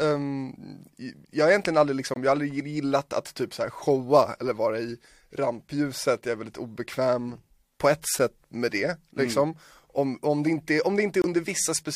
um, jag har egentligen aldrig liksom, jag har aldrig gillat att typ så här showa eller vara i rampljuset, jag är väldigt obekväm på ett sätt med det mm. liksom. Mm. Om, om, det inte, om det inte är under vissa specifika